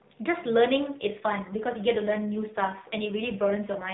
just learning is fun because you get to learn new stuff and it really broadens your mind